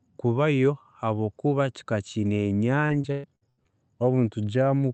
kubayo habwokuba kikaba kiine enyanja, obu nitujyaamu